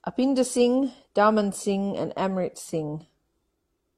Upinder Singh, Daman Singh and Amrit Singh.